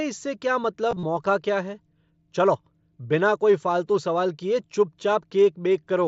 इससे क्या मतलब मौका क्या है, चलो बिना कोई फालतू सवाल किए चुपचाप केक बेक करो।